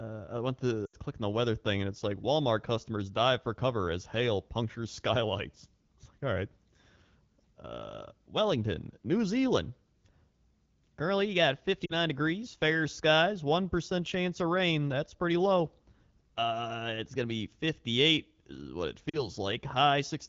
Uh, I went to clicking the weather thing, and it's like Walmart customers dive for cover as hail punctures skylights. It's like all right. Uh, Wellington, New Zealand. Currently, you got 59 degrees, fair skies, 1% chance of rain. That's pretty low. Uh, it's going to be 58 what it feels like. High